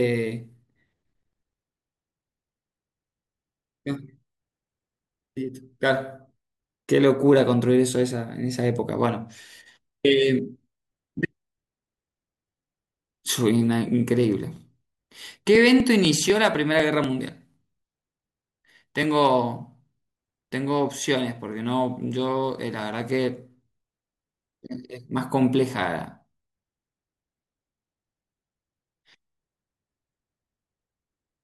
ese? No, Claro. Qué locura construir eso esa, en esa época. Bueno, eh, soy una- increíble. ¿Qué evento inició la Primera Guerra Mundial? Tengo. Tengo opciones porque no, yo eh, la verdad que es más compleja.